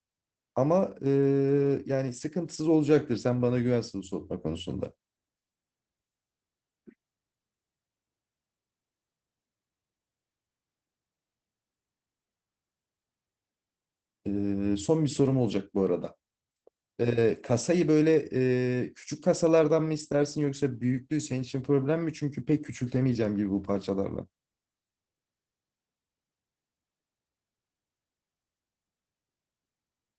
Ama e, yani sıkıntısız olacaktır. Sen bana güvensin bu sohbet konusunda. E, son bir sorum olacak bu arada. E, kasayı böyle e, küçük kasalardan mı istersin yoksa büyüklüğü senin için problem mi? Çünkü pek küçültemeyeceğim gibi bu parçalarla.